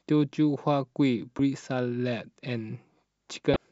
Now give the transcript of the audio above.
Teochew Huat Kueh Putri Salad and Chicken